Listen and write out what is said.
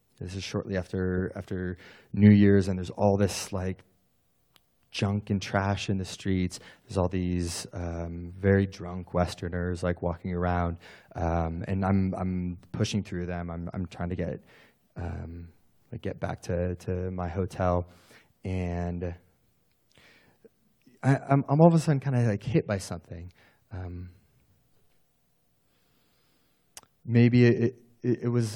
this is shortly after after New Year's, and there's all this like junk and trash in the streets. There's all these um, very drunk Westerners like walking around, um, and I'm I'm pushing through them. I'm I'm trying to get um, like get back to to my hotel, and I, am all of a sudden kind of like hit by something. Um, maybe it, it, it, was,